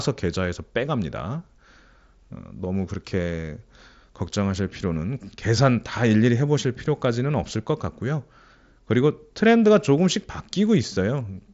계좌에서 빼갑니다. 어, 너무 그렇게 걱정하실 필요는 계산 다 일일이 해보실 필요까지는 없을 것 같고요. 그리고 트렌드가 조금씩 바뀌고 있어요.